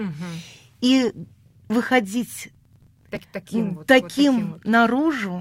угу. и выходить так, таким, таким вот таким вот. наружу,